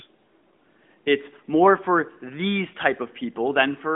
It's more for these type of people than for